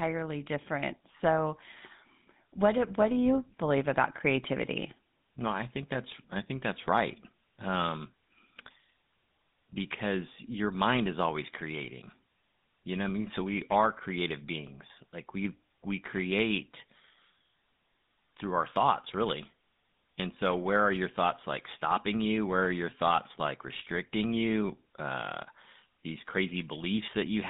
entirely different. So what what do you believe about creativity? No, I think that's I think that's right. Um because your mind is always creating. You know what I mean? So we are creative beings. Like we we create through our thoughts, really. And so, where are your thoughts like stopping you? Where are your thoughts like restricting you? Uh, these crazy beliefs that you